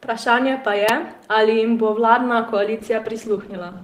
Vprašanje pa je, ali jim bo vladna koalicija prisluhnila.